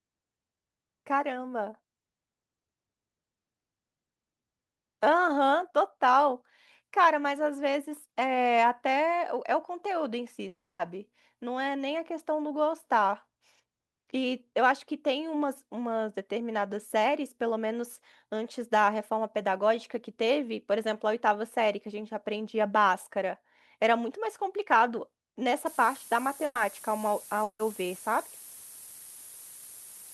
Caramba! Aham, total. Cara, mas às vezes é até o- é o conteúdo em si, sabe? Não é nem a questão do gostar. E eu acho que tem umas, umas determinadas séries, pelo menos antes da reforma pedagógica que teve, por exemplo, a oitava série, que a gente aprendia Bhaskara. Era muito mais complicado nessa parte da matemática, ao, mau- ao meu ver, sabe?